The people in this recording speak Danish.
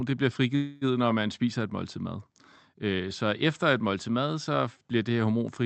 det bliver frigivet, når man spiser et måltid mad. Øh, så efter et måltid mad, så bliver det her hormon